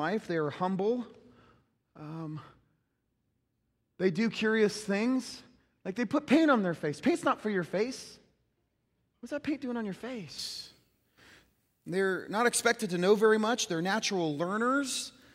life, they are humble. Um, they do curious things. Like they put paint on their face. Paint's not for your face. What's that paint doing on your face? They're not expected to know very much. They're natural learners.